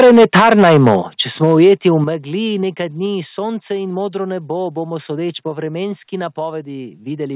Torej ne tarnajmo, če smo ujeti v megli nekaj dni, sonce in modro nebo bomo sodeč po vremenski napovedi videli